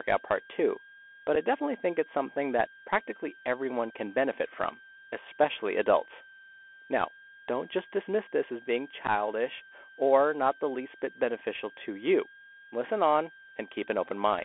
Workout Part 2, but I definitely think it's something that practically everyone can benefit from, especially adults. Now, don't just dismiss this as being childish or not the least bit beneficial to you. Listen on and keep an open mind.